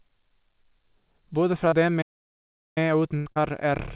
Både fra dem med og uten skarre-r.